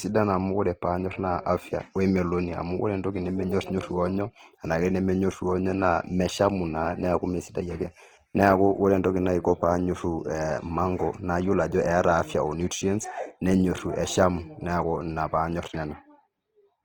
keisidan amu ore paanyor naa afya wemeloni. Ore entoki nemenyorunyoru onyo anake nemenyorunyoru onyo naa meshamu naa niaku imesidai ake. Niaku ore entoki naisho paanyoru [cs[mango naa eeta afya o nutrients esham niaku ina paanyor nena